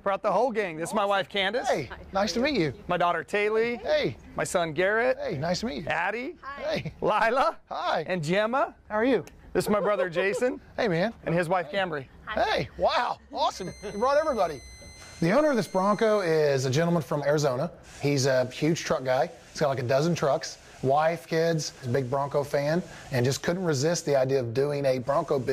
Brought the whole gang. This awesome. is my wife, Candace. Hey, nice to meet you. My daughter, Taylee. Hey. My son, Garrett. Hey, nice to meet you. Addie. Hi. Hey. Lila. Hi. And Gemma. How are you? This is my brother, Jason. hey, man. And his wife, hey. Cambry. Hi. Hey, wow, awesome. you brought everybody. The owner of this Bronco is a gentleman from Arizona. He's a huge truck guy. He's got like a dozen trucks wife, kids, big Bronco fan, and just couldn't resist the idea of doing a Bronco